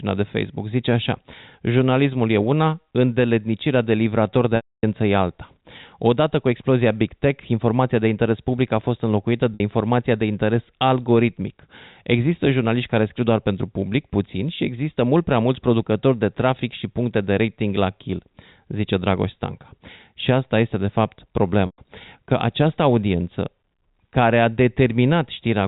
de Facebook. Zice așa, jurnalismul e una, îndeletnicirea de livrator de audiență e alta. Odată cu explozia Big Tech, informația de interes public a fost înlocuită de informația de interes algoritmic. Există jurnaliști care scriu doar pentru public, puțin, și există mult prea mulți producători de trafic și puncte de rating la kill, zice Dragoș Stanca. Și asta este de fapt problema, că această audiență care a determinat știrea